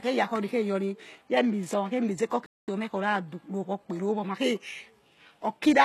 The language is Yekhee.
khakhe yakhore he khe yomitil ye muza eke or khe your meh or rah dukpo okpo irowo mq khe